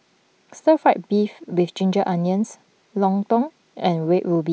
Stir Fried Beef with Ginger Onions Lontong and Red Ruby